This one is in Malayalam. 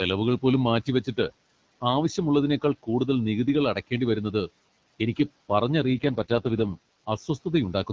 ചെലവുകൾ പോലും മാറ്റിവച്ചിട്ട്, ആവശ്യമുള്ളതിനേക്കാൾ കൂടുതൽ നികുതികൾ അടക്കേണ്ടി വരുന്നത് എനിക്ക് പറഞ്ഞറിയിക്കാൻ പറ്റാത്ത വിധം അസ്വസ്ഥതയുണ്ടാക്കുന്നു.